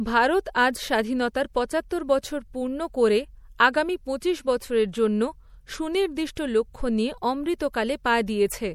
ভারত আজ স্বাধীনতার পঁচাত্তর বছর পূর্ণ করে, আগামী পঁচিশ বছরের জন্য সুনির্দিষ্ট লক্ষ্য নিয়ে অমৃতকালে পা দিয়েছে।